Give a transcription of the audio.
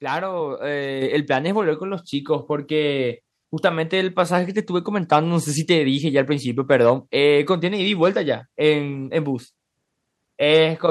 Claro, eh, el plan es volver con los chicos porque justamente el pasaje que te estuve comentando, no sé si te dije ya al principio, perdón, eh, contiene ida y vuelta ya en, en bus. Es